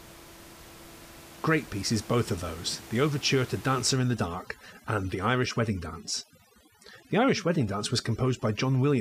Great pieces, both of those the overture to Dancer in the Dark and the Irish Wedding Dance. The Irish Wedding Dance was composed by John